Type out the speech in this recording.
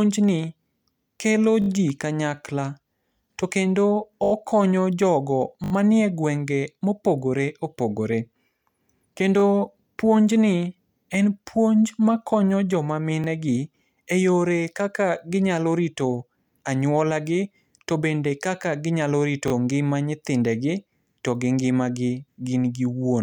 puonjni kelo ji kanyakla. To kendo okonyo jogo manie gwenge mopogore opogore. Kendo puonjni en puonj makonyo joma minegi e yore kaka ginyalo rito anyuolagi, to bende kaka ginyalo rito ngima nyithindegi, to gi ngimagi gin giwuon.